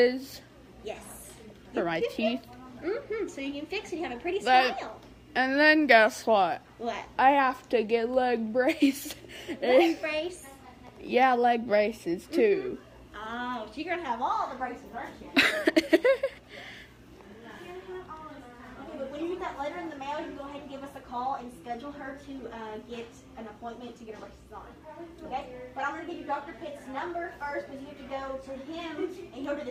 Yes. For my teeth. Mm-hmm, so you can fix it you have a pretty but, smile. And then guess what? What? I have to get leg brace. Leg brace? Yeah, leg braces mm-hmm. too. Mm -hmm. Oh, she's you're gonna have all the braces, aren't you? but when you get that letter in the mail, you go ahead and give us a call and schedule her to uh, get an appointment to get her braces on. Okay? But I'm going to give you Dr. Pitt's number first because you have to go to him and he'll do the